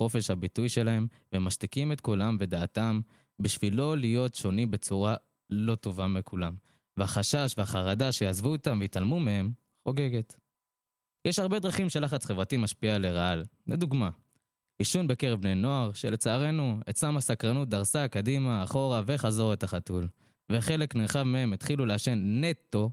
מחופש הביטוי שלהם, ומשתיקים את קולם ודעתם, בשביל לא להיות שונים בצורה לא טובה מכולם. והחשש והחרדה שיעזבו אותם ויתעלמו מהם, חוגגת. יש הרבה דרכים שלחץ חברתי משפיע לרעל. לדוגמה, עישון בקרב בני נוער, שלצערנו, את סם הסקרנות דרסה קדימה, אחורה וחזור את החתול. וחלק נרחב מהם התחילו לעשן נטו